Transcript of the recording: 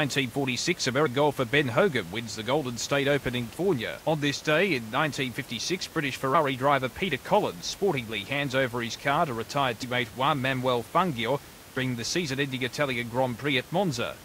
1946, American golfer Ben Hogan wins the Golden State Open in California. On this day in 1956, British Ferrari driver Peter Collins sportingly hands over his car to retired teammate Juan Manuel Fangio during the season ending Italian Grand Prix at Monza.